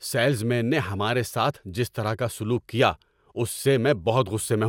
sales man نے ہمارے ساتھ جس طرح کا سلوک کیا اس سے میں بہت غصے میں